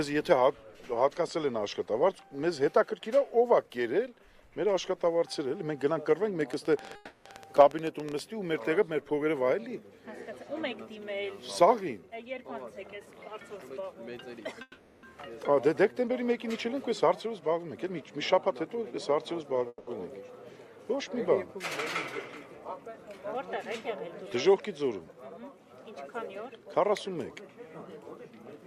մեզ եթե հատկացել են աշխատավարձ, մեզ հետաքրքիր է ով է կերել մեր աշխատավարձերը, էլի մենք գնանք կռվենք, մեկը ստե կաբինետում նստի ու մեր տեղը մեր փողերը վայելի։ Հասկացա, ում եք դիմել։ Սաղին։ Երբանց եք այս հարցով զբաղվում։ Մեծերից։ Ա դե դեկտեմբերի 1-ին իջել ենք ու այս հարցերով զբաղվում ենք, էլ մի շաբաթ հետո այս հարցերով զբաղվում ենք։ Ոչ մի բան։ Որտեղ եք եղել դուք։ Դժողքի ձորում։ Ինչ քանի օր։ 41։